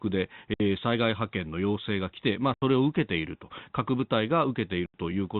で、えー、災害派遣の要請が来て、まあ、それを受けていると、各部隊が受けていというこ